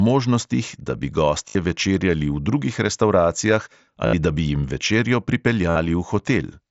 možnostih, da bi gostje večerjali v drugih restavracijah ali da bi jim večerjo pripeljali v hotel.